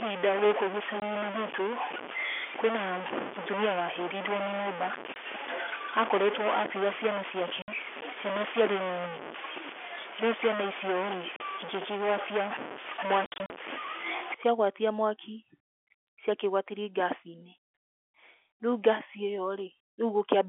ihinda gũkũ gĩcagi-inĩ gitũ, kwĩna, mũtumia wahĩrĩirwo nĩ nyũmba, akoretwo atiga ciana ciake, ciana ciarĩ nini, rĩu ciana icio rĩ, igĩkĩgwatia mwaki, ciagwatia mwaki, ciakĩgwatirie ngaci-inĩ, rĩu ngaci ĩyo rĩ, rĩu gũkĩambia